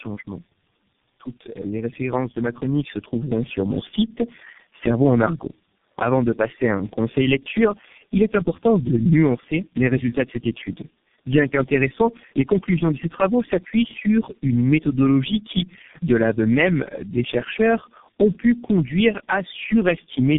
changements. Toutes les références de ma chronique se trouveront sur mon site Cerveau en argot. Avant de passer à un conseil lecture, il est important de nuancer les résultats de cette étude. Bien qu'intéressant, les conclusions de ces travaux s'appuient sur une méthodologie qui, de l'aveu même des chercheurs, ont pu conduire à surestimer